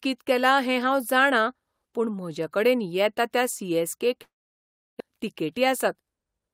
केला हें हांव जाणां पूण म्हजेकडेन येता त्या सी. ऍस. के. तिकेटी आसात.